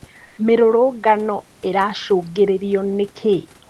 Mĩrũrũngano ĩracungĩrĩrio nĩkĩĩ?